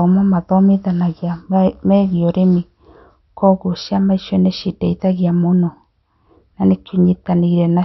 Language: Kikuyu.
mathomithanagia megie ũrĩmi kwoguo ciama icio nĩ cindeithagia mũno na nĩkĩo nyitanĩire